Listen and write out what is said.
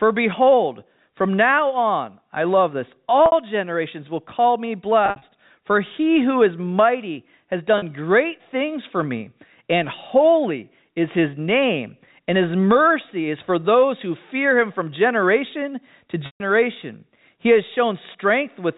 For behold, from now on, I love this, all generations will call me blessed, for he who is mighty has done great things for me, and holy is his name, and his mercy is for those who fear him from generation to generation. He has shown strength with